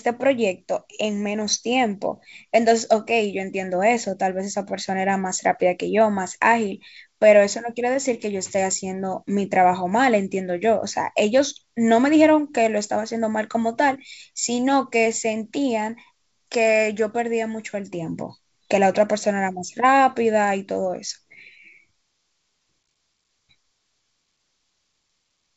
este proyecto en menos tiempo. Entonces, ok, yo entiendo eso, tal vez esa persona era más rápida que yo, más ágil, pero eso no quiere decir que yo esté haciendo mi trabajo mal, entiendo yo. O sea, ellos no me dijeron que lo estaba haciendo mal como tal, sino que sentían que yo perdía mucho el tiempo, que la otra persona era más rápida y todo eso.